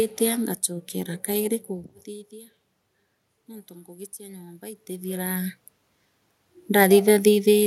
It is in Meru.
ngachokera kairi kaabuthithia nontu ngugi chia nyomba iitithiraa ndathithathithiria